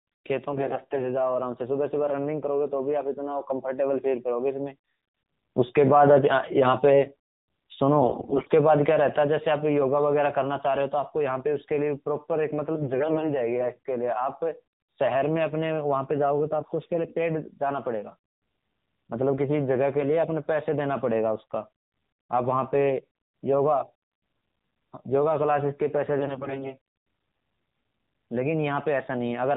खेतों के रास्ते से जाओ आराम से सुबह सुबह रनिंग करोगे तो भी आप इतना कंफर्टेबल फील करोगे इसमें उसके बाद आप यहाँ यहाँ पे सुनो उसके बाद क्या रहता है जैसे आप योगा वगैरह करना चाह रहे हो तो आपको यहाँ पे उसके लिए प्रॉपर एक मतलब जगह मिल जाएगी इसके लिए आप शहर में अपने वहां पे जाओगे तो आपको उसके लिए पेड जाना पड़ेगा मतलब किसी जगह के लिए अपने पैसे देना पड़ेगा उसका आप वहाँ पे योगा योगा क्लासेस के पैसे देने पड़ेंगे लेकिन यहाँ पे ऐसा नहीं है अगर